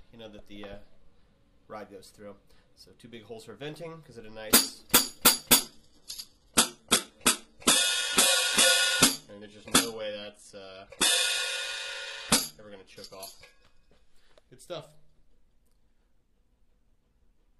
you know that the uh, rod goes through. So two big holes for venting because it a nice. And there's just no way that's uh, ever gonna choke off. Good stuff.